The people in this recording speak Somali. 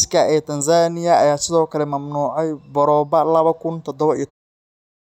la ah ee Tanzania ayaa sidoo kale mamnuucay boroba lawa kun tadhawo iyo tobaanki.